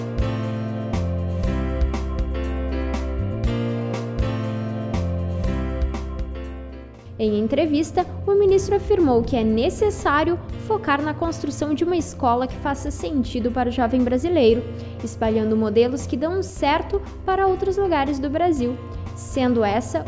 Em entrevista, o ministro afirmou que é necessário focar na construção de uma escola que faça sentido para o jovem brasileiro, espalhando modelos que dão certo para outros lugares do Brasil, sendo essa